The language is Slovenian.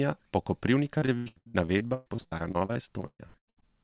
po Koprivnikarjevih navedbah postaja nova Estonija.